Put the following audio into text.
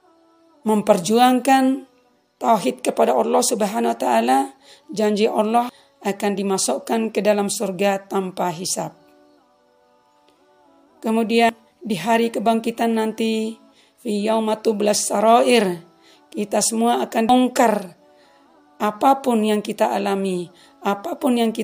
memperjuangkan tauhid kepada Allah Subhanahu wa taala, janji Allah akan dimasukkan ke dalam surga tanpa hisap. Kemudian di hari kebangkitan nanti, fi yaumatu blas kita semua akan dibongkar apapun yang kita alami, apapun yang kita